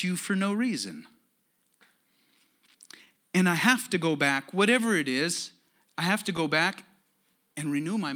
you for no reason. And I have to go back, whatever it is, I have to go back and renew my